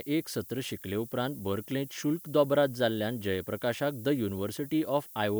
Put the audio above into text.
एक सत्र शिकलेउपरांत बर्कलेंत शुल्क दोबराद जाल्ल्यान जयप्रकाशाक द युनिव्हर्सिटी ऑफ